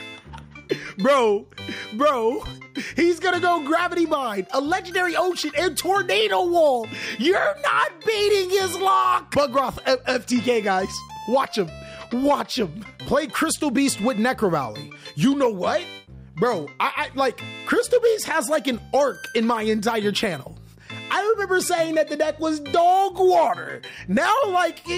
bro, bro, he's gonna go Gravity Bind, a Legendary Ocean, and Tornado Wall. You're not beating his lock! Bugroth F- FTK, guys. Watch him. Watch him. Play Crystal Beast with Necrovalley you know what? Bro, I, I like Crystal Beast has like an arc in my entire channel. I remember saying that the deck was dog water. Now, like, it,